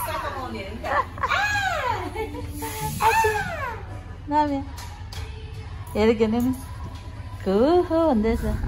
हेरेको नि भन्दैछ